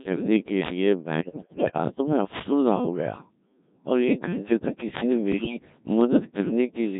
کرنے کے لیے بینک میں گیا تو میں افسردہ ہو گیا اور ایک گھنٹے تک کسی نے میری مدد کرنے کے